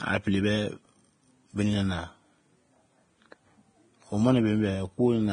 de bini nana omene oku ha